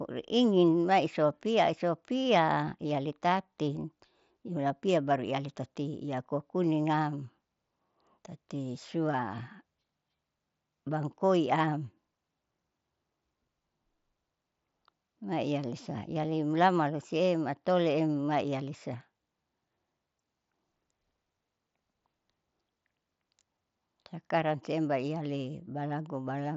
laingin mai isoa pia iso pia yalitatin lapia, baru iya hatati iya kuah kuning am, tati sua bangkoi am, maialisa iyali mulamalusiem atoleem maialisa. Sakarang siem baeiyali balagu